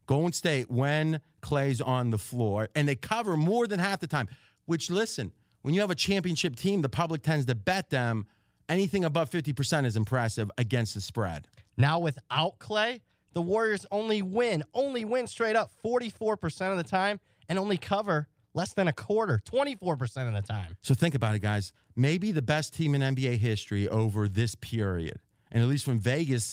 Golden State when Klay's on the floor and they cover more than half the time, which listen, when you have a championship team, the public tends to bet them anything above 50% is impressive against the spread. Now without Klay, the Warriors only win, only win straight up 44% of the time and only cover less than a quarter, 24% of the time. So think about it, guys. Maybe the best team in NBA history over this period, and at least from Vegas,